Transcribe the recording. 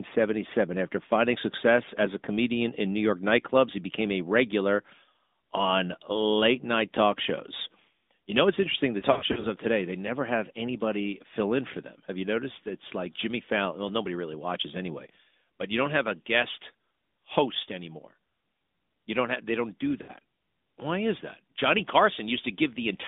1977. After finding success as a comedian in New York nightclubs, he became a regular on late night talk shows. You know, it's interesting. The talk shows of today, they never have anybody fill in for them. Have you noticed? It's like Jimmy Fallon. Well, nobody really watches anyway, but you don't have a guest host anymore. You don't have. They don't do that. Why is that? Johnny Carson used to give the